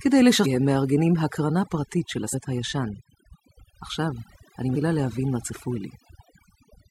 כדי לשכנע אותי הם מארגנים הקרנה פרטית של הסרט הישן. עכשיו אני מתחילה להבין מה צפוי לי.